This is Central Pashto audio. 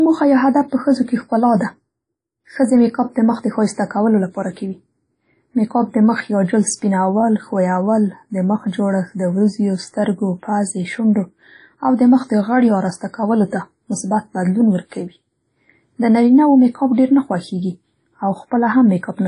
موخه یا هدف په ښځو کې ښکلا ده. ښځې مېکاپ د مخ د ښایسته کولو لپاره کوي. مېکاپ د مخ یا جلد سپینول، ښویول، د مخ جوړښت، د وریځو، سترکو، پزې، شونډو او د مخ د غړیو اراسته کولو ته مثبت بدلون ورکوي. د نرینه وو مېکاپ ډېر نه خوښېږي او خپله هم مېکاپ نه